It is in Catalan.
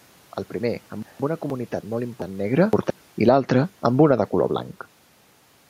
El primer, amb una comunitat molt important negra, i l'altre, amb una de color blanc.